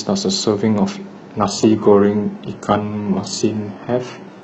Does A Serving of Nasi Goreng Ikan Masin Have